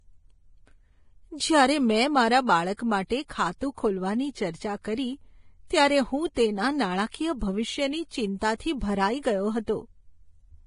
જ્યારે મેં મારા બાળક માટે ખાતું ખોલવાની ચર્ચા કરી, ત્યારે હું તેના નાણાંકીય ભવિષ્યની ચિંતાથી ભરાઈ ગયો હતો.